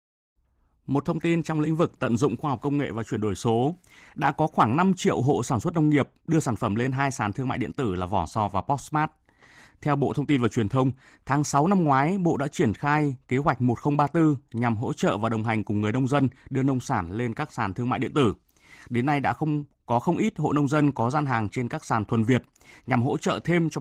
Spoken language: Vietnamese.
Một thông tin trong lĩnh vực tận dụng khoa học công nghệ và chuyển đổi số, đã có khoảng 5 triệu hộ sản xuất nông nghiệp đưa sản phẩm lên hai sàn thương mại điện tử là Vỏ Sò và Postmart. Theo Bộ Thông tin và Truyền thông, tháng 6 năm ngoái, Bộ đã triển khai kế hoạch 1034 nhằm hỗ trợ và đồng hành cùng người nông dân đưa nông sản lên các sàn thương mại điện tử. Đến nay đã không có không ít hộ nông dân có gian hàng trên các sàn thuần Việt nhằm hỗ trợ thêm cho